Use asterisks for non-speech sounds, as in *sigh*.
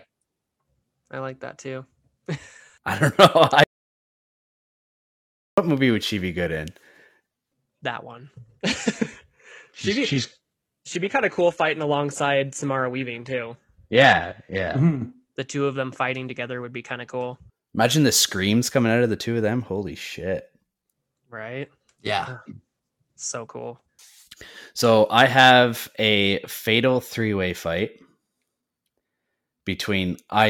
I like that too. *laughs* I don't know. I what movie would she be good in? That one. *laughs* she'd be she's she'd be kind of cool fighting alongside Samara Weaving too. Yeah, yeah. Mm-hmm. The two of them fighting together would be kind of cool. Imagine the screams coming out of the two of them. Holy shit. Right? Yeah. So cool. So I have a fatal three way fight between